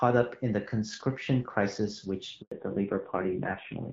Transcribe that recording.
up in the conscription crisis which split the Labor Party nationally.